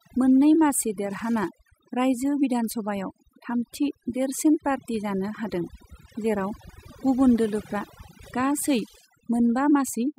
मोननै मासि देराहाना रायजो बिधान सभायाव थामथि देरसिन पार्टी जानो हादों, जेराव गुबुन दोलोफ्रा गासै मोनबा मासि